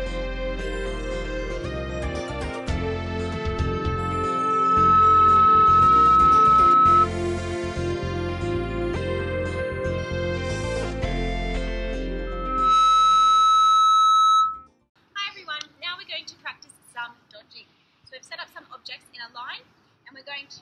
going to